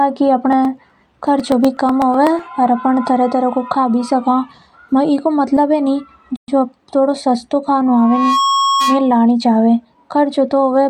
भी ज्यादा खर्चों होवे। और खानो बच जाबो ऊ कई